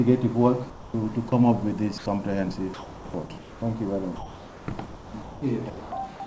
work to, to come up with this comprehensive report. Thank you very much.